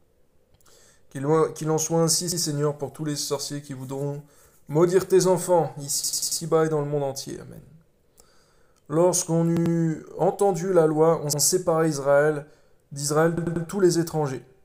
Qu'il en soit ainsi, Seigneur, pour tous les sorciers qui voudront maudire tes enfants, ici-bas et dans le monde entier. Amen. Lorsqu'on eut entendu la loi, on sépara Israël d'Israël tous les étrangers.